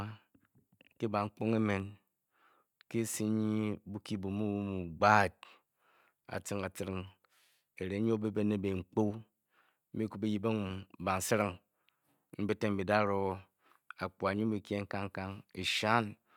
ke bamkpunge emen ke esi nyi Bokyi bu mu mu gbaat. Aciring aciring eringe nyi nyi o|be be ne biinkpa mbyi byi-ku byi-yip ng bansiring mbe eten kang kang byi-daroo. Akpuga nyi byimu byi-kye kang-kang eshan